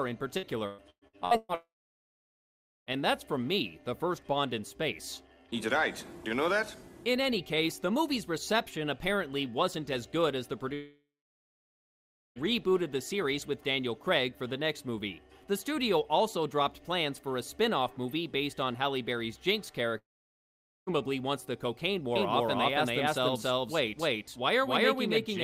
in particular. I thought that's from me, the first Bond in space. He's right. Do you know that? In any case, the movie's reception apparently wasn't as good as the producers rebooted the series with Daniel Craig for the next movie. The studio also dropped plans for a spin off movie based on Halle Berry's Jinx character, presumably once the cocaine wore off, and they asked themselves, wait, why are we making a Jinx